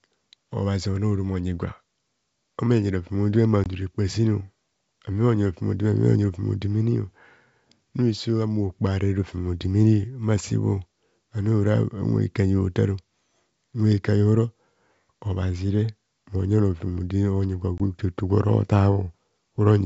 mma bhaku rekpasen amem enyi rofem odeme ne amem enyi rofem odemene nobise ahumo okpo mnare rofem odemene mma sebho anuora ika enyen hotar unwe eka iyan oro obhazire monyi onor rofem odemene onyi gwa gworonyi